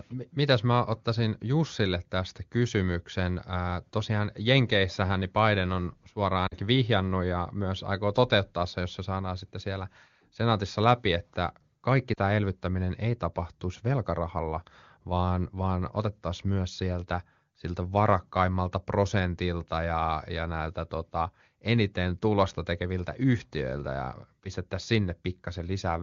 mitäs mä ottaisin Jussille tästä kysymyksen? tosiaan Jenkeissähän niin Biden on suoraan ainakin vihjannut ja myös aikoo toteuttaa se, jos se saadaan sitten siellä senaatissa läpi, että kaikki tämä elvyttäminen ei tapahtuisi velkarahalla, vaan, vaan otettaisiin myös sieltä siltä varakkaimmalta prosentilta ja, ja näiltä tota, eniten tulosta tekeviltä yhtiöiltä ja pistettäisiin sinne pikkasen lisää